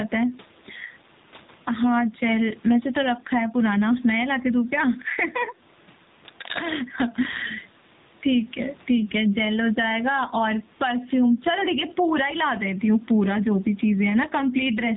बहुत है हाँ जेल वैसे तो रखा है पुराना नया लाके दूँ क्या ठीक है ठीक है जेल हो जाएगा और परफ्यूम चलो ठीक है पूरा ही ला देती हूँ पूरा जो भी चीजें है ना कंप्लीट